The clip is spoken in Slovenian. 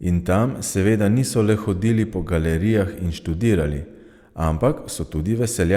In tam seveda niso le hodili po galerijah in študirali, ampak so tudi